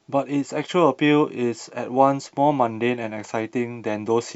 but its actual appeal is at once more mundane and exciting than those